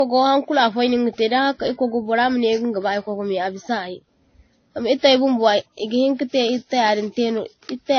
E’kowgo haŋkulu a fainingatai daŋhaka e’kowgo burra manai inga gaba e’kowgomai abisa ay, zama e taya bumbo ay e gahinkatai etayadin taino etaya